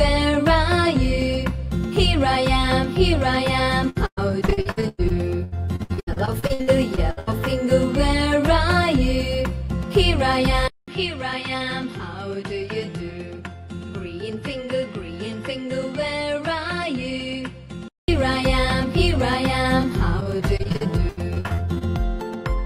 where are you? Here I am, here I am, how do you do? Yellow finger, yellow finger, where are you? Here I am, here I am, how do you do? Green finger.